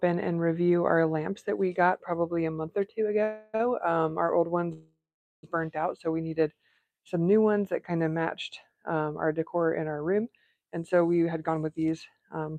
in and review our lamps that we got probably a month or two ago. Um, our old ones burnt out, so we needed some new ones that kind of matched um, our decor in our room. And so we had gone with these um,